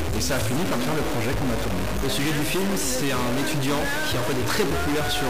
Et ça a fini par faire le projet qu'on a tourné. Le sujet du film, c'est un étudiant qui en fait est très populaire sur,